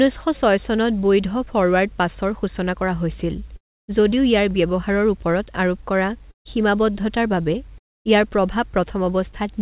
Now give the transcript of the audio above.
ঊনৈছ শ ছয় চনত বৈধ ফৰৱাৰ্ড পাছৰ সূচনা কৰা হৈছিল, যদিও ইয়াৰ ব্যৱহাৰৰ ওপৰত আৰোপ কৰা সীমাবদ্ধতাৰ বাবে ইয়াৰ প্ৰভাৱ প্ৰথম অৱস্থাত